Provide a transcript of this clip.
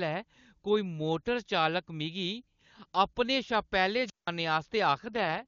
कोई मोटर चालक मिगी अपने शा पैह्‌लें जाने आस्तै आखदा